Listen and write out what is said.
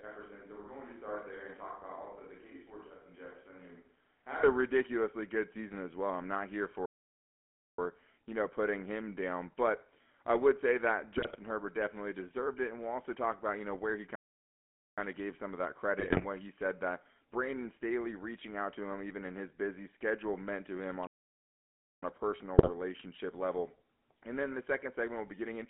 Jefferson. So we're going to start there and talk about also the case for Justin Jefferson, who had a ridiculously good season as well. I'm not here for, you know, putting him down, but I would say that Justin Herbert definitely deserved it. And we'll also talk about, you know, where he kind of gave some of that credit and what he said that Brandon Staley reaching out to him, even in his busy schedule, meant to him on a personal relationship level. And then the second segment, we'll be getting into